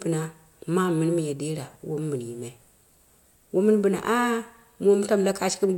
bɨna, mamu mɨn miya dera, wom mɨn yim ai, womɨn bɨna momu taula kashiku mu